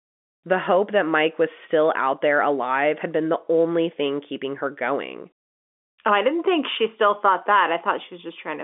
The hope that Mike was still out there alive had been the only thing keeping her going. Oh, I didn't think she still thought that. I thought she was just trying to